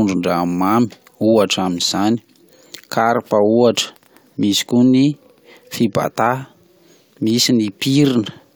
trondron-dranomamy ohatra amin'izany karpa ohatra, misy koa ny fibatà, misy ny pirina,